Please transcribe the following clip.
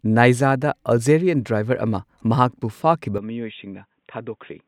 ꯅꯥꯏꯖꯥꯗ Algerian driver ꯑꯃ ꯃꯍꯥꯛꯄꯨ ꯐꯥꯈꯤꯕ ꯃꯤꯑꯣꯢꯁꯤꯡꯅ ꯊꯥꯗꯣꯛꯈ꯭ꯔꯦ꯫